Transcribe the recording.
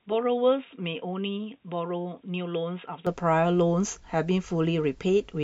borrowers may only borrow new loans after prior loans have been fully repaid